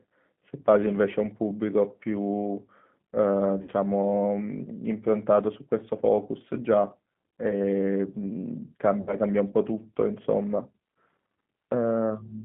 se parli invece a un pubblico più, eh, diciamo, improntato su questo focus già e mh, cambia, cambia un po' tutto, insomma. Mm.